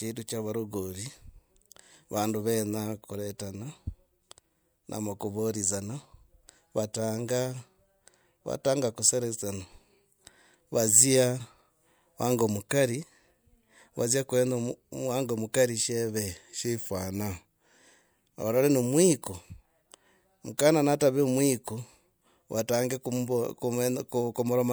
chetu cha varagori vandu venya. kuretana ama kuvorizana. vatanga. vatanga kuserezana. Vadzia wanga mukalivadzia kuhenga wanga mkali sheve. sheifwana varore no mwiko mukana na atari mwike vatange kumbe. Kulomaloma